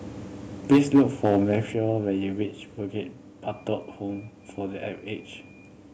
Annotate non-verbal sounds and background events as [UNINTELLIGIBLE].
please look for Marquis when you reach Bukit Batok Home for the [UNINTELLIGIBLE] Aged